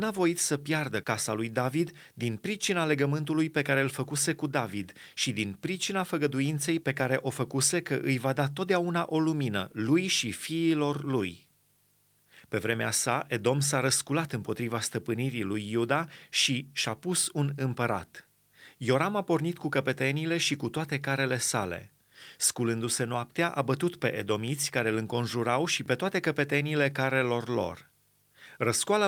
n-a voit să piardă casa lui David din pricina legământului pe care îl făcuse cu David și din pricina făgăduinței pe care o făcuse că îi va da totdeauna o lumină lui și fiilor lui. Pe vremea sa, Edom s-a răsculat împotriva stăpânirii lui Iuda și și-a pus un împărat. Ioram a pornit cu căpetenile și cu toate carele sale. Sculându-se noaptea, a bătut pe edomiți care îl înconjurau și pe toate căpetenile carelor lor. Răscoala